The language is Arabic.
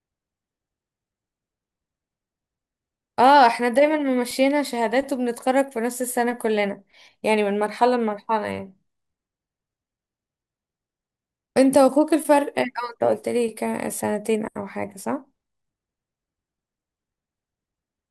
اه احنا دايما ماشيينها شهادات وبنتخرج في نفس السنة كلنا يعني من مرحلة لمرحلة يعني انت واخوك الفرق اه انت قلت لي كان سنتين او حاجة صح؟